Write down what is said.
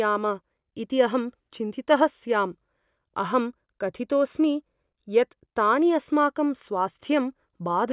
इति अहं चिन्तितः स्याम्। अहं कथितोऽस्मि यत् तानि अस्माकं स्वास्थ्यं